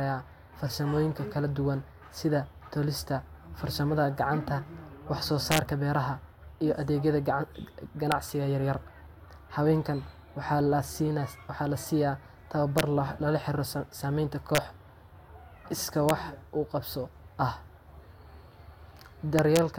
farsamoyinka kala duwan sitha tolista farsamaada gacanta wax sosarka beeraha iyo adhegyaada ganacsiga yar yar hawenkan waxaa lasiya tawabar xarirsan samenta iska wax uqabso ah, daryelka